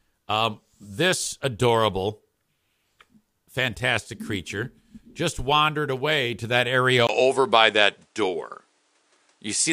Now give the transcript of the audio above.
Um, this adorable, fantastic creature just wandered away to that area over by that door. You see